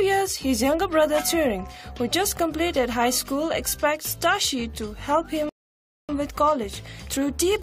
years, his younger brother Tshering, who just completed high school, expects Tashi to help him with college through T-Bank's